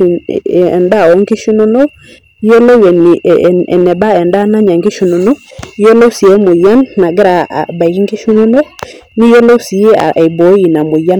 enkurma onkishu inonok ,iyiolou enebaa endaa nanya nkishu inonok iyiolou si emouyian nagira aitanyamal nkishu inonok niyiolou si aiboi inamoyian